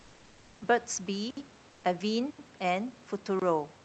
Burt's Bee Avene and Futuro